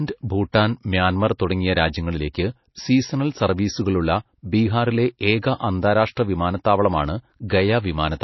Bhutan, Myanmar തുടങ്ങിയ രാജ്യങ്ങളിലേക്ക് seasonal സർവീസുകളുള്ള ബീഹാറിലെ ഏക അന്താരാഷ്ട്ര വിമാനത്താവളമാണ് ഗയ വിമാനത്താവളം.